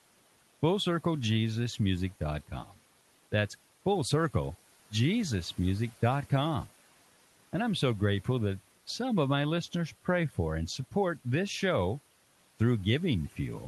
www.fullcirclejesusmusic.com. That's fullcirclejesusmusic.com. And I'm so grateful that some of my listeners pray for and support this show through Giving Fuel